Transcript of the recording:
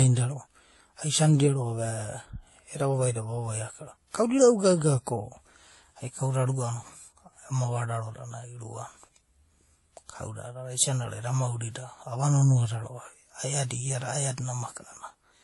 ainida roa’va aisanida roa; va vavai da ama vavai. Kauda inau gaga ko ai kauda rua no ava raro da va aisanida roa’ba eda maurina ava nona roa, aedi iadi a’adina amaka a’anana